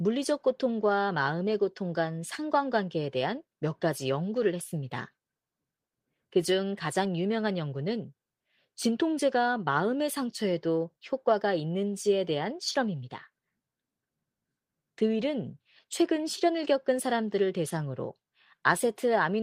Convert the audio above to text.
물리적 고통과 마음의 고통 간 상관관계에 대한 몇 가지 연구를 했습니다. 그 중 가장 유명한 연구는 진통제가 마음의 상처에도 효과가 있는지에 대한 실험입니다. 드윌은 최근 실현을 겪은 사람들을 대상으로 아세트